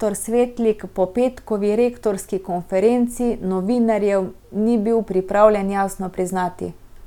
Svetlik po petkovi rektorski konferenci novinarjem ni bil pripravljen jasno priznati...